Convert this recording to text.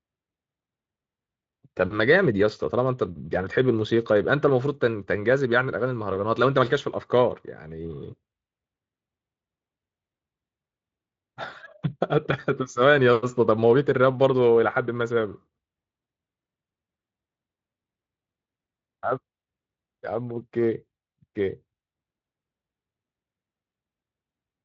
طب ما جامد يا اسطى طالما انت ب- يعني بتحب الموسيقى يبقى انت المفروض تن- تنجذب يعني لاغاني المهرجانات لو انت مالكش في الافكار يعني انت طب ثواني يا اسطى طب ما هو بيت الراب برضه الى حد ما ثابت يا عم يا عم اوكي اوكي